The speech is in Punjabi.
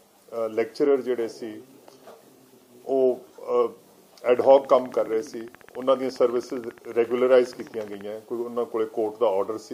ਲੈਕਚਰਰ ਜਿਹੜੇ ਸੀ ਉਹ ਐਡ ਹੌਕ ਕੰਮ ਕਰ ਰਹੇ ਸੀ ਉਹਨਾਂ ਦੀਆਂ ਸਰਵਿਸਿਜ਼ ਰੈਗੂਲਰਾਈਜ਼ ਕੀਤੀਆਂ ਗਈਆਂ ਕੋਈ ਉਹਨਾਂ ਕੋਲੇ ਕੋਰਟ ਦਾ ਆਰਡਰ ਸੀ